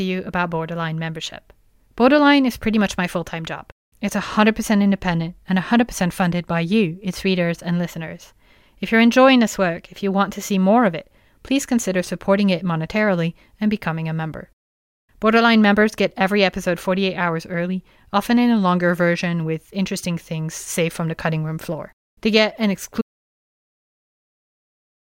you about Borderline membership. Borderline is pretty much my full time job. It's 100% independent and 100% funded by you, its readers and listeners. If you're enjoying this work, if you want to see more of it, please consider supporting it monetarily and becoming a member. Borderline members get every episode 48 hours early, often in a longer version with interesting things saved from the cutting room floor. They get an exclusive